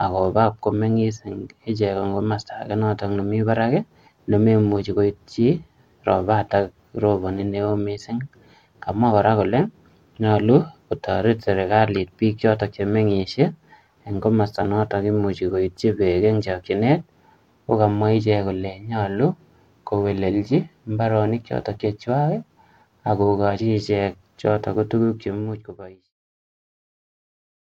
akoba komengis ichek en komosto noton nemii barak kii nemomuchi koityo ropaton roponi neo missing. Kamwa Koraa kole nyolu kotoret serikali bik choton chemgishe en komosto noton imuchi koityi bek en chokinet ko kamwa ichek kole nyolu kowelelchi imbaronik choton che chwak kii akokochi ichek choto tukuk cheimuch koboishen en teket